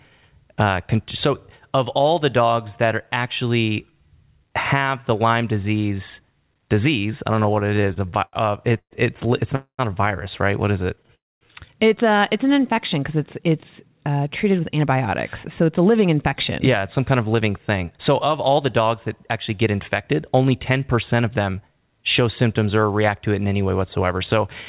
uh, con- so of all the dogs that are actually have the Lyme disease disease. I don't know what it is. A vi- uh, it, it's it's not a virus, right? What is it? It's a uh, it's an infection because it's it's uh, treated with antibiotics. So it's a living infection. Yeah, it's some kind of living thing. So, of all the dogs that actually get infected, only 10% of them show symptoms or react to it in any way whatsoever. So